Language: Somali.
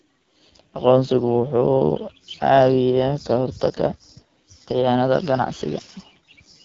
Aqoonsigu wuxuu caawiyaa ka hortagga khiyaanada ganacsiga.